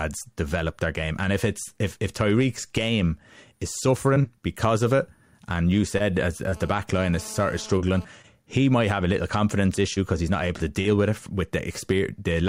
lads develop their game. And if it's if, if Tyreke's game is suffering because of it, and you said as, as the back line is sort of struggling, he might have a little confidence issue because he's not able to deal with it with the experience, the